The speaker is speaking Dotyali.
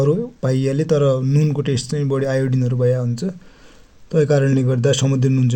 और पाइयाले नुन को टेस्ट चाइ बडी आयोडीन भया हुन्छ। तै कारण ले गर्दा समुन्द्रि नुन